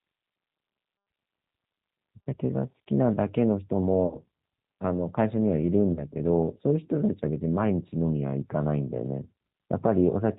酒が好きなだけの人も、あの、会社にはいるんだけど、そういう人たちは別に毎日飲みは行かないんだよね。やっぱりお酒